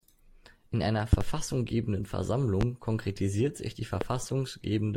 In einer Verfassunggebenden Versammlung konkretisiert sich die verfassunggebende